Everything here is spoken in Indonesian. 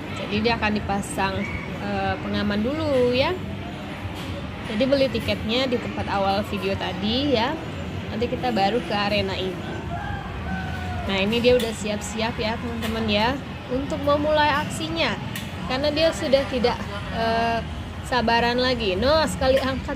jadi dia akan dipasang uh, pengaman dulu ya jadi beli tiketnya di tempat awal video tadi ya. Nanti kita baru ke arena ini. Nah, ini dia udah siap-siap ya, teman-teman ya, untuk memulai aksinya. Karena dia sudah tidak uh, sabaran lagi. No, sekali angkat